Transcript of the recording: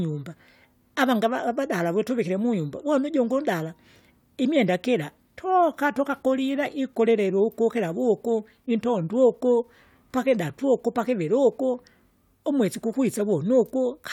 munyumba, avange ava- avadala vutuvikire munyumba, wonu ujunge udala, imwenda gira, tooka tukakolila ikulelu ukukira vuku, intondwa uku, pakidatu uku, pakiviri uku, umwesi gukwisa uvunu uku,